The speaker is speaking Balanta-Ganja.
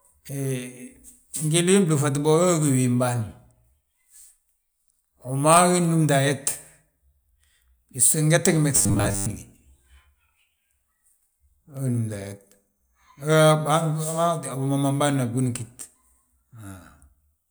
He, ngili blúfat bo wee wi gi wiin bâan ma, wi maa wi númta ayet. Bisgo ngette gimegesin masin wi, wee wi númte ayet, wi maa wi bimaman bâan ma ɓuni ggít.